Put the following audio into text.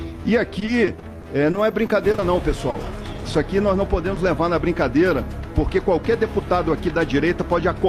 E aqui é, não é brincadeira, não, pessoal. Isso aqui nós não podemos levar na brincadeira, porque qualquer deputado aqui da direita pode